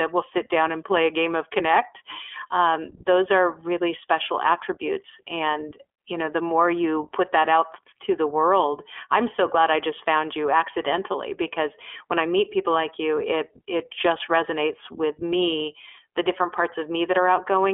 that will sit down and play a game of connect um, those are really special attributes and you know the more you put that out to the world i'm so glad i just found you accidentally because when i meet people like you it it just resonates with me the different parts of me that are outgoing